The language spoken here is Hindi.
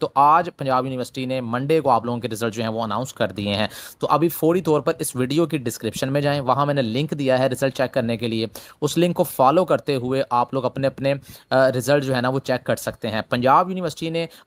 तो आज पंजाब यूनिवर्सिटी ने मंडे को आप लोगों के रिज़ल्ट जो हैं वो अनाउंस कर दिए हैं तो अभी फौरी तौर पर इस वीडियो की डिस्क्रिप्शन में जाएँ वहाँ मैंने लिंक दिया है रिज़ल्ट चेक करने के लिए उस लिंक को फॉलो करते हुए आप लोग अपने अपने रिज़ल्ट जो है ना वो चेक कर सकते हैं पंजाब यूनिवर्सिटी ने